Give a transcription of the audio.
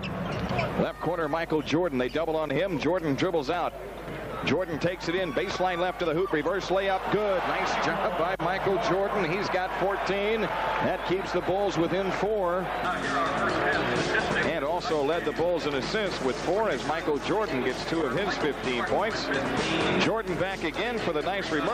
Left corner, Michael Jordan. They double on him. Jordan dribbles out. Jordan takes it in. Baseline left to the hoop. Reverse layup. Good. Nice job by Michael Jordan. He's got 14. That keeps the Bulls within four. And also led the Bulls in assists with four as Michael Jordan gets two of his 15 points. Jordan back again for the nice